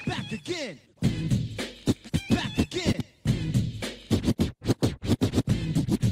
back again. Back again.